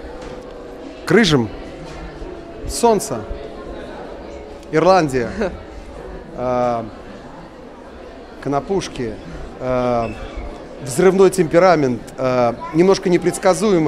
К рыжим? Солнце. Ирландия. А, Конопушки. А, взрывной темперамент, э, немножко непредсказуемые.